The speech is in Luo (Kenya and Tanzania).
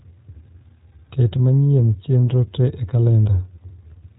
ket manyien chenro te e kalenda